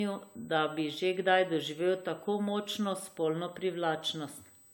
da bi že kdaj doživel tako močno spolno privlačnost.